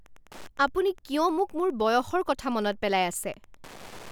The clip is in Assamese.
আপুনি কিয় মোক মোৰ বয়সৰ কথা মনত পেলাই আছে?